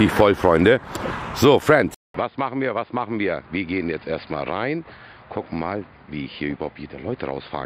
voll, Freunde. So, Friends, was machen wir? Was machen wir? Wir gehen jetzt erstmal rein. Gucken mal, wie ich hier überhaupt wieder Leute rausfahren